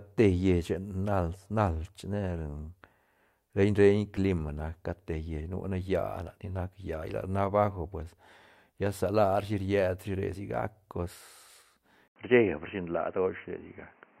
te lleiche nal- nal ne reiñ-reiñ clima nac cad te llei nu ne lla lat ni nac lla lat nac bajo pues lla sa larashi riet rashi re sigac cos sheeb rashi nlaa dosh re si gac